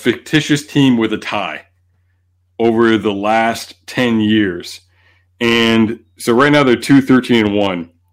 fictitious team with a tie over the last 10 years. And so right now they're two, 13 and one.